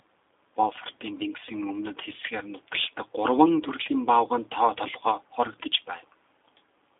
Бофортын тэнгисийн өмнөд хэсгээр нутагладаг гурван төрлийн баавгайн тоо толгой хорогдож байна.